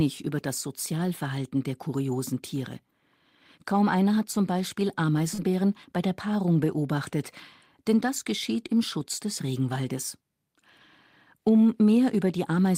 über das Sozialverhalten der kuriosen Tiere. Kaum einer hat zum Beispiel Ameisenbären bei der Paarung beobachtet, denn das geschieht im Schutz des Regenwaldes. Um mehr über die